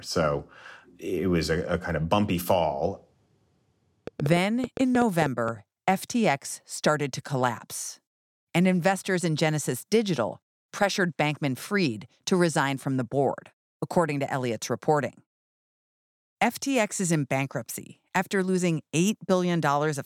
So it was a, a kind of bumpy fall then, in November, FTX started to collapse, and investors in Genesis Digital pressured Bankman Fried to resign from the board, according to Eliot's reporting. FTX is in bankruptcy after losing $8 billion of